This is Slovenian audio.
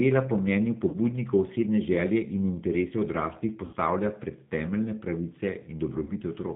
Novela po mnenju pobudnikov osebne želje in interese odraslih postavlja pred temeljne pravice in dobrobit otrok.